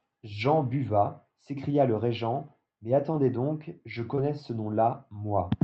Jean Buvat ! s'écria le régent ; mais attendez donc ! je connais ce nom-là, moi.